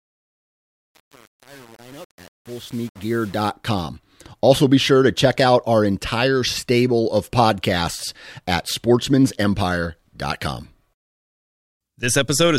Gear. Check out their entire lineup at fullsneakgear.com. Also, be sure to check out our entire stable of podcasts at sportsmansempire.com. This episode is